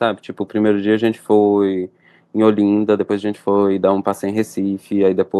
sabe? Tipo, o primeiro dia a gente foi em Olinda, depois a gente foi dar um passeio em Recife, aí